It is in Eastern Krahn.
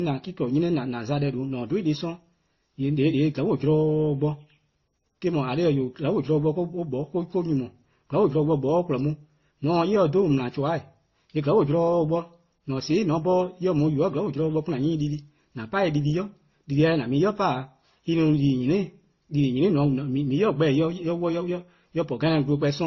me-: :korn 'nyne bo :an za deh :due', :an 'dhu-dih deh 'sororn', :glaa'e: zorn bor, eh-: 'dhu :eh :korn dhih-eh 'wee', :glaa'e: zorn bo 'moeh: eh-: :nyni 'yi-dih, :mor zorn bo :moeh' kpon on :mor se 'o 'yli-eh 'dhu :on 'mla :toehn'. :glaa'e: zorn bor, :mor :an 'bhorn :an-a'a: :soon'+ 'ye :on yubo :yee' :glaa'e: zorn bo 'de :an 'nyi-ih dii-deh+. :an pa-dih dii-deh 'i, dii-deh :an mu-a 'ih 'pa-dih, en no-' dii-deh: :nyene', dii-deh+ :nyene' :an mu-a ih gbeh-dih-' :mor en 'wluh 'o en po 'geh en no kpor+ 'sororn'